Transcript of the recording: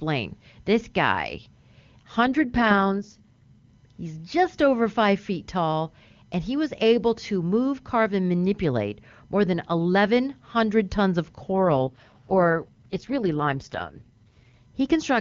explain. This guy, 100 pounds, he's just over five feet tall, and he was able to move, carve, and manipulate more than 1,100 tons of coral, or it's really limestone. He constructed